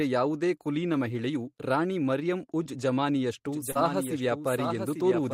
ಯಾವುದೇ ಕುಲೀನ ಮಹಿಳೆಯು ರಾಣಿ ಮರಿಯಂ ಉಜ್ ಜಮಾನಿಯಷ್ಟು ಸಾಹಸಿ ವ್ಯಾಪಾರಿ ಎಂದು ತೋರುವುದಿಲ್ಲ.